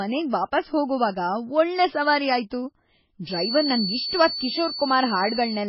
ಮನೆಗ್ ವಾಪಾಸ್ ಹೋಗೋವಾಗ ಒಳ್ಳೆ ಸವಾರಿ ಆಯ್ತು. ಡ್ರೈವರ್ ನಂಗಿಷ್ಟ್‌ವಾದ್‌ ಕಿಶೋರ್ ಕುಮಾರ್ ಹಾಡ್ಗಳ್ನೆಲ್ಲ